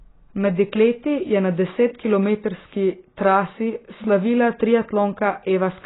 Med dekleti je na desetkilometrski trasi slavila triatlonka Eva